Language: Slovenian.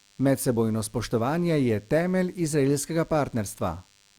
Medsebojno spoštovanje je temelj izraelskega partnerstva.